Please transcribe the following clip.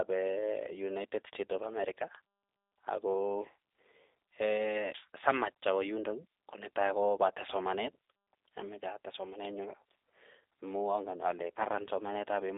united states of america. Ako samach awa yundoki ko netai koo pates somanet ameche ates somonene nyuu amuu angen ale karan somanet ap